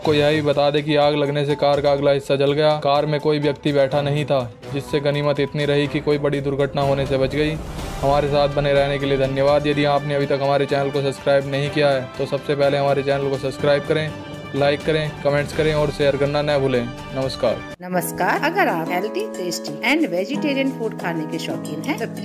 यह भी बता दें कि आग लगने से कार का अगला हिस्सा जल गया कार में कोई व्यक्ति बैठा नहीं था जिससे गनीमत इतनी रही कि कोई बड़ी दुर्घटना होने से बच गई हमारे साथ बने रहने के लिए धन्यवाद यदि आपने अभी तक हमारे चैनल को सब्सक्राइब नहीं किया है तो सबसे पहले हमारे चैनल को सब्सक्राइब करें लाइक करें कमेंट्स करें और शेयर करना न भूलें नमस्कार नमस्कार अगर आप healthy tasty and vegetarian food खाने के शौकीन हैं तो